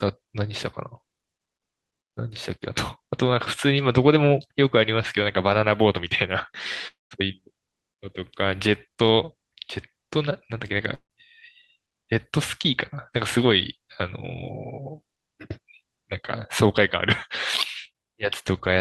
だ、何したかな何したっけあと、あとなんか普通に今どこでもよくありますけど、なんかバナナボードみたいな、ういうのとか、ジェット、ジェットな、なんだっけ、なんか、ジェットスキーかななんかすごい、あのーなんか爽快感ある やつとかや